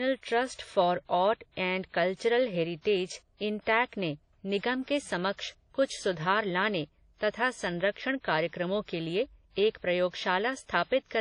trust for art and cultural heritage, INTACH ने, निगम के समक्ष, कुछ सुधार लाने, तथा संरक्षण कार्यक्रमों के लिए, एक प्रयोगशाला स्थापित